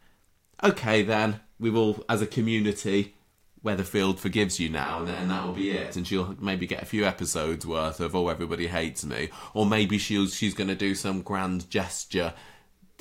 okay then, we will, as a community, Weatherfield forgives you now, and and that will be it. And she'll maybe get a few episodes worth of "Oh, everybody hates me," or maybe she's she's going to do some grand gesture